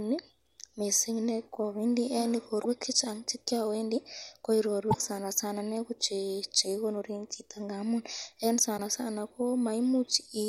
mising nekaiwendi ,eng igorwek chechang chekiawendi ko okorwek sanasana ko chekikonoren chito ngamun eng sanasana komaimuch